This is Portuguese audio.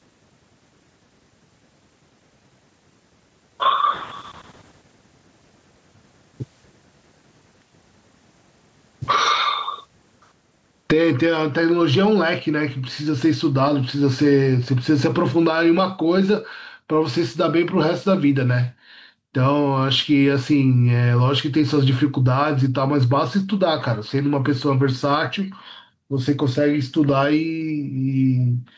Tem, tem a tecnologia é um leque, né? Que precisa ser estudado, precisa ser, você precisa se aprofundar em uma coisa para você se dar bem para o resto da vida, né? Então, acho que, assim, é lógico que tem suas dificuldades e tal, mas basta estudar, cara. Sendo uma pessoa versátil, você consegue estudar e, e